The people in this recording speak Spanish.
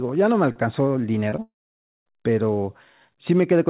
digo, ya no me alcanzó el dinero, pero sí me quedé